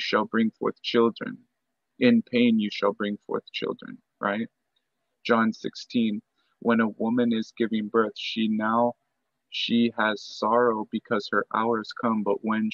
shall bring forth children. In pain you shall bring forth children." right? John 16, when a woman is giving birth, she now she has sorrow because her hour has come, but when